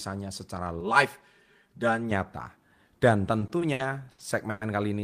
kisahnya secara live dan nyata. Dan tentunya segmen kali ini